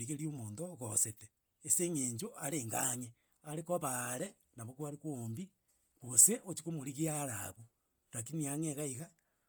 omonto ogosete ase eng'encho, arenge ang'e are koba are, nabo kware koombi gose, ochi komorigia are abwo rakini ang'e iga iga